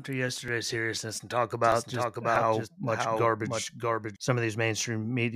after yesterday's seriousness and talk about just how much garbage some of these mainstream media,